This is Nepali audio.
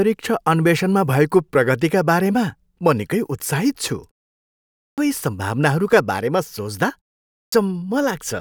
अन्तरिक्ष अन्वेषणमा भएको प्रगतिका बारेमा म निकै उत्साहित छु! सबै सम्भावनाहरूका बारेमा सोच्दा अचम्म लाग्छ।